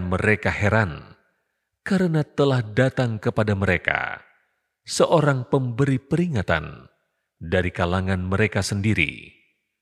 mereka heran karena telah datang kepada mereka seorang pemberi peringatan dari kalangan mereka sendiri.